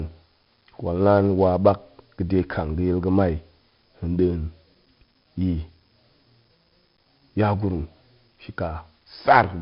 kwalnaan wa ɓak ga̱dekang ga̱yil ga̱mai ndin yi yagurum shika sar